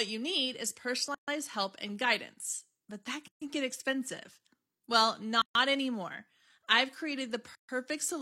you need is personalized help and guidance, but that can get expensive. Well, not anymore. I've created the perfect